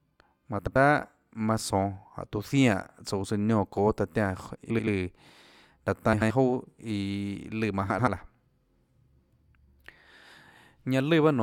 manã tahà manã zonå jáhå tuã zianè tsouã søã niónã çóâ taã tiánã iâ lùã láhå tanâ iâ jouà iiã lùã manã jánhã laã ñanã lùã bahâ